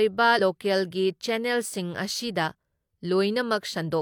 ꯑꯣꯏꯕ ꯂꯣꯀꯦꯜꯒꯤ ꯆꯦꯟꯅꯦꯜꯁꯤꯡ ꯑꯁꯤꯗ ꯂꯣꯏꯅꯃꯛ ꯁꯟꯗꯣꯛꯂꯦ꯫